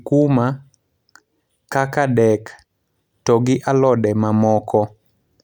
sikuma, kaka dek to gi alode mamoko.